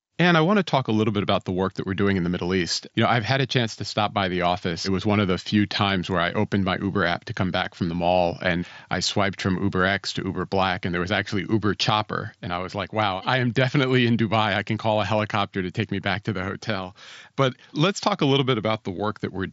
And I want to talk a little bit about the work that we're doing in the Middle East. You know, I've had a chance to stop by the office. It was one of the few times where I opened my Uber app to come back from the mall and I swiped from Uber X to Uber Black and there was actually Uber Chopper. And I was like, wow, I am definitely in Dubai. I can call a helicopter to take me back to the hotel. But let's talk a little bit about the work that we're